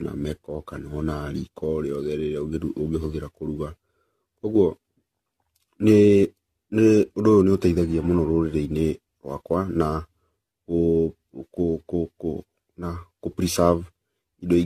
kana meko kana ona riko o rĩothe rĩrĩa ũngĩhũthĩra kũruga. Kuoguo nĩ nĩ ũndũ ũyũ nĩũteithagia mũno rũrĩrĩ-inĩ rwakwa na kũ na kũ preserve indo